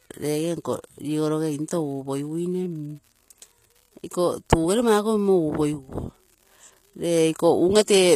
lege rigoroge into upogiguine iko tuu gere makogimo upogigui. Lee iko unge tee